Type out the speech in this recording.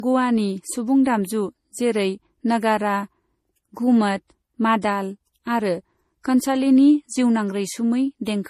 गोवानि सुबुं दामजु जेरै नगारा, घुमत, मादाल आरो कंसालेनि जिउनां रैसुमै देंखो